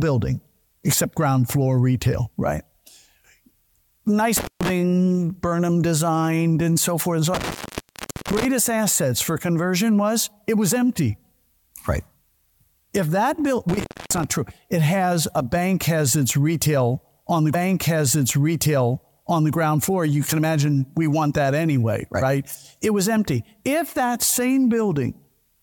building, except ground floor retail, right? nice building, Burnham designed and so forth and so greatest assets for conversion was it was empty. Right. If that built, not true. It has a bank has its retail on the ground floor. You can imagine we want that anyway, right? right? It was empty. If that same building